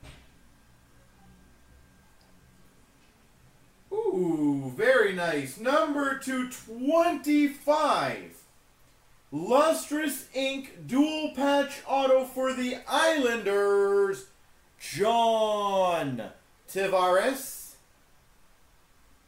Ooh, very nice. Number 225. Lustrous Ink Dual Patch Auto for the Islanders. John Tavares.